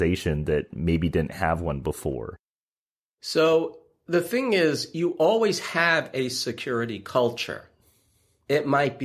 organization that maybe didn't have one before. So the thing is, you always have a security culture. It might be